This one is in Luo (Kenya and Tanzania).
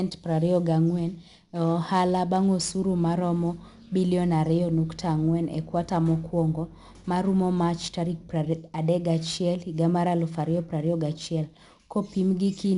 24 e ohala bang osuru maromo Sh2.4 billion e kwata mokwongo ma rumo Mach 31, 2021, kopim gi kinde